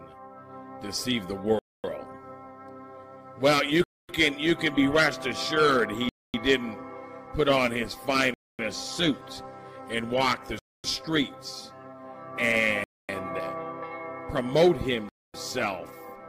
deceive the world? Well, you can you can be rest assured he didn't put on his finest suit and walk the streets and promote himself